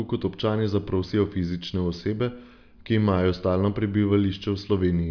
kot občani zaprosijo fizične osebe, ki imajo stalno prebivališče v Sloveniji.